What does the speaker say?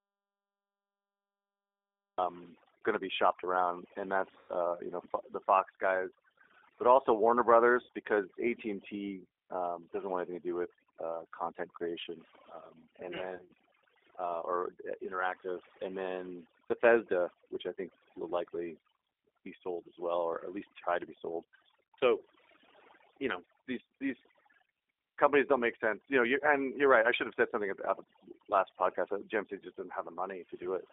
um, going to be shopped around, and that's uh, you know fo- the Fox guys, but also Warner Brothers because AT and T um, doesn't want anything to do with uh, content creation, um, and mm. then uh, or uh, interactive, and then Bethesda, which I think will likely be sold as well, or at least try to be sold. So, you know these these companies don't make sense. You know, you and you're right. I should have said something at the, at the last podcast. GMC just doesn't have the money to do it.